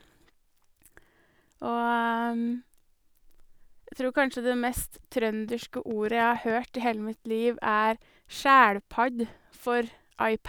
Og jeg tror kanskje det mest trønderske ordet jeg har hørt i hele mitt liv, er skjælpadd for IPad.